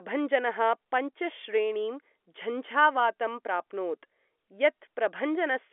प्रभञ्जनः पञ्च श्रेणीं झञ्झावातं प्राप्नोत्, यत् प्रभञ्जनस्य